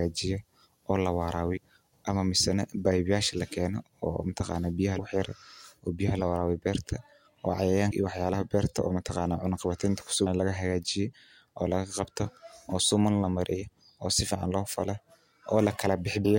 laga aruriyo in lafalo in biya lawarwirlyo run aahanti bulshadena aad ayey ogu ficned in aa wax ka qabto wana wax bahan Ini wa laga